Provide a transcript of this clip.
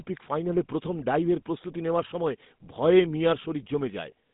Olympic ফাইনালে প্রথম ডাইভের প্রস্তুতি নেওয়ার সময় ভয়ে মিয়া'র শরীর জমে যায়।